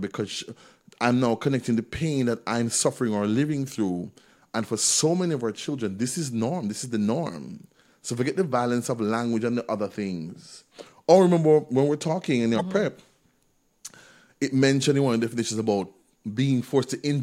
because she, i'm now connecting the pain that i'm suffering or living through and for so many of our children this is norm this is the norm so forget the violence of language and the other things or remember when we're talking in our mm-hmm. prep, it mentioned in one of the definitions about being forced to